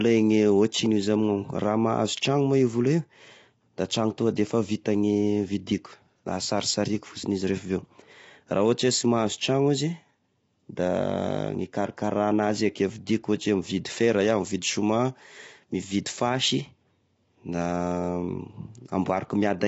vola igny ohatrigno izy amignio, raha mahazo tragno moa i vola io, da tragno tonga de efa vita ny vidiko, da hasarsariako fosiny izy refa avy eo, raha ohatra hoe sy mahazo tragno izy da ny ikarakaragna azy akeo vidiko, ohatry hoe mividy fera iaho, mividy soment, midy fasy, na amboariko miadagna